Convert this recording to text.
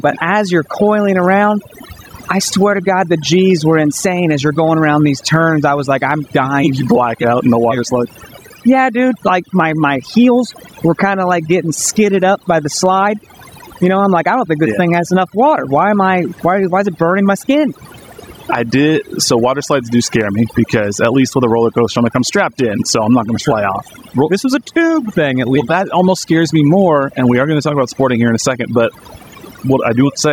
but as you're coiling around, I swear to God, the G's were insane as you're going around these turns. I was like, I'm dying. you black out in the water slide. Yeah, dude. Like my my heels were kind of like getting skidded up by the slide. You know, I'm like, I don't think this yeah. thing has enough water. Why am I? Why? Why is it burning my skin? I did. So water slides do scare me because at least with a roller coaster, I'm like, I'm strapped in, so I'm not going to fly off. this was a tube thing, at least. Well, that almost scares me more. And we are going to talk about sporting here in a second. But what I do want to say,